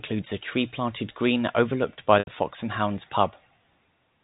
includes a tree-planted green overlooked by the Fox and Hounds pub.